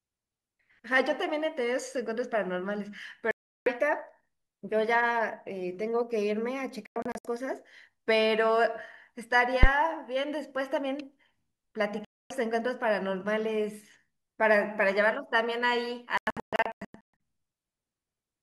Ajá, yo también he tenido esos encuentros paranormales, pero ahorita yo ya eh, tengo que irme a checar unas cosas, pero estaría bien después también platicar esos encuentros paranormales para, para llevarlos también ahí a la fogata.